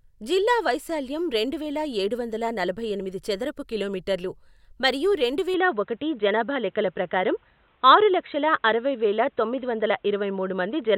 జిల్లా వైశాల్యం రెండువేల ఏడు వందల నలభై ఎనిమిది చదరపు కిలోమీటర్లు మరియు రెండువేల ఒకటి జనాభా లెక్కల ప్రకారం ఆరు లక్షల అరవై వేల తొమ్మిది వందల ఇరవై మూడు మంది